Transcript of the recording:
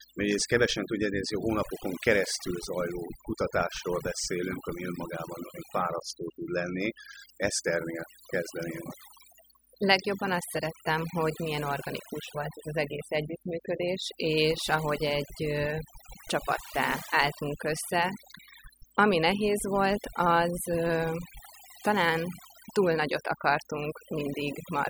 Mert ez kevesen tudja, de ez jó hónapokon keresztül zajló kutatásról beszélünk, ami önmagában nagyon fárasztó tud lenni. Eszternél kezdeném a Legjobban azt szerettem, hogy milyen organikus volt ez az egész együttműködés, és ahogy egy csapattá álltunk össze. Ami nehéz volt, az ö, talán túl nagyot akartunk mindig